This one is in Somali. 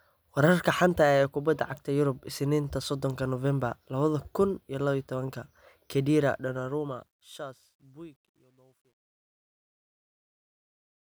Wararka xanta ah ee kubada cagta Yurub isninta sodonka Novembaar laba kuun iyo labatanka: Khedira, Donnarumma, Schuurs, Puig, Thauvin